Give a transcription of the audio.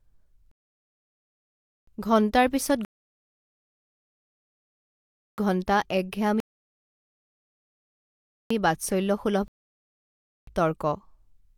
ঘন্টাৰ পিছত ঘন্টা একঘেয়ামী বাৎসল্য সুলভ তৰ্ক